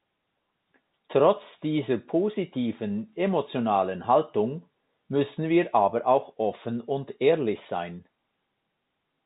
Trotz dieser positiven emotionalen Haltung müssen wir aber auch offen und ehrlich sein.